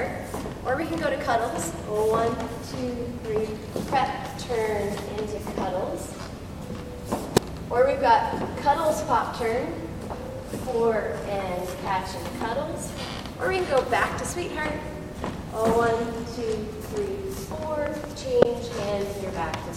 Or we can go to cuddles. One, two, three, prep, turn, into cuddles. Or we've got cuddles, pop, turn, four, and catch, and cuddles. Or we can go back to sweetheart. One, two, three, four, change, and you're back to